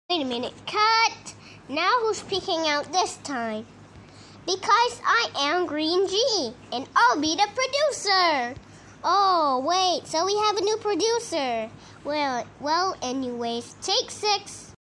Wait a minute, cut! Now who's picking out this time? Because I am Green G, and I'll be the producer! Oh, wait, so we have a new producer. Well, well, anyways, take six.